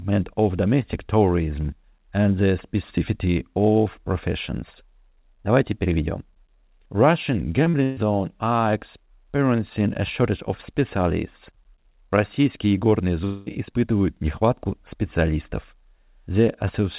of domestic tourism and the specificity of professions. Давайте переведем. Russian gambling zones are experiencing a shortage of specialists. Российские горные зоны испытывают нехватку специалистов. The